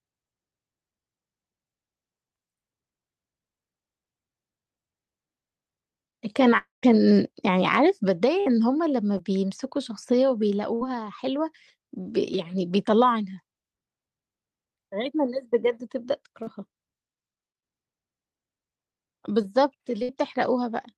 كان ع- كان يعني عارف بتضايق ان هما لما بيمسكوا شخصية وبيلاقوها حلوة ب... يعني بيطلعوا عنها لغاية ما الناس بجد تبدأ تكرهها بالظبط ليه بتحرقوها بقى